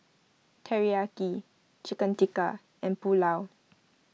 Teriyaki Chicken Tikka and Pulao